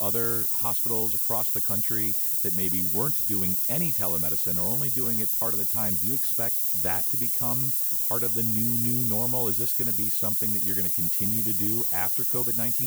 other hospitals across the country that maybe weren't doing any telemedicine or only doing it part of the time, do you expect that to become part of the new, new normal? Is this going to be something that you're going to continue to do after COVID 19